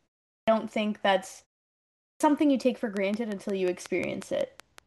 don't think that's something you take for granted until you experience it.